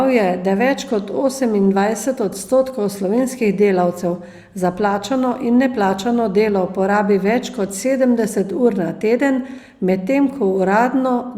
je, da več kot osemindvajset odstotkov slovenskih delavcev za plačano in neplačano delo porabi več kot sedemdeset ur na teden, medtem ko uradno